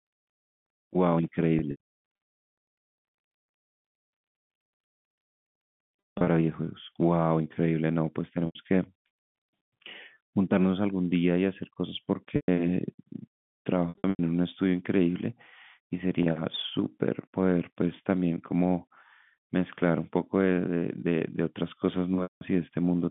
wow, increíble para videojuegos, wow, increíble, no, pues tenemos que... juntarnos algún día y hacer cosas porque trabajo también en un estudio increíble y sería súper poder pues también como mezclar un poco de, de- de- de otras cosas nuevas y de este mundo